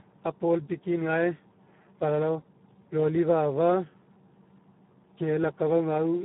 apple picking gae falao loli fa'afa ke lau akafau gau